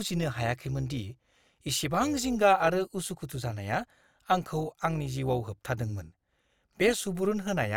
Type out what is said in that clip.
बुजिनो हायाखैमोन दि इसेबां जिंगा आरो उसु-खुथु जानाया आंखौ आंनि जिउआव होबथादोंमोन। बे सुबुरुन होनाया